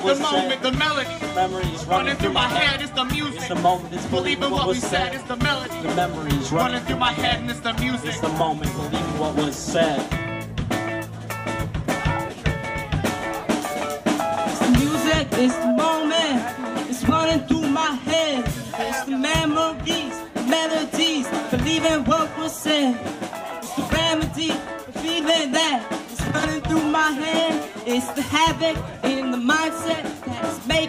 the moment, the melody. Memories running through my head is the music. It's the moment, believing what we said is the melody. The memories running through my head is the music. It's the moment, believing what was said. It's the music, it's the moment. It's running through my head. It's the memories. Even what was said It's the remedy, the feeling that is running through my head It's the habit in the mindset that's